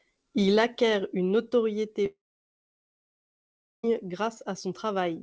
Il acquiert une notoriété grâce à son travail.